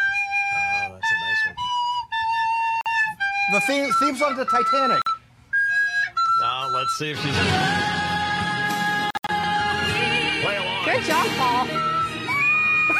Oh, that's a nice one. The theme, theme song to Titanic. Let's see if she's. Good job, Paul.